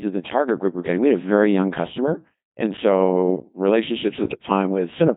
of the target group we we're getting. We had a very young customer. And so relationships at the time with